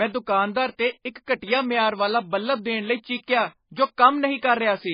ਮੈਂ ਦੁਕਾਨਦਾਰ 'ਤੇ ਇੱਕ ਘਟੀਆ ਮਿਆਰ ਵਾਲਾ ਬੱਲਬ ਦੇਣ ਲਈ ਚੀਕਿਆ ਜੋ ਕੰਮ ਨਹੀਂ ਕਰ ਰਿਹਾ ਸੀ।